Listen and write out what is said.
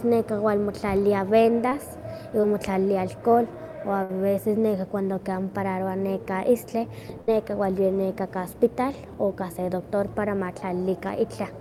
neka walmotlalilia vendas iwa motlalilia alcohol, iwa a veces neka cuando ke amo mopararoba estli, neka walyawi ka se hospital o ka se doctor para ma tlalilika itlah.